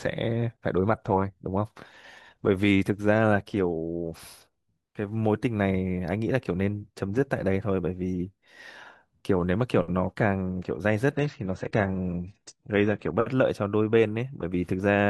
sẽ phải đối mặt thôi đúng không? Bởi vì thực ra là kiểu cái mối tình này anh nghĩ là kiểu nên chấm dứt tại đây thôi bởi vì kiểu nếu mà kiểu nó càng kiểu day dứt đấy thì nó sẽ càng gây ra kiểu bất lợi cho đôi bên đấy bởi vì thực ra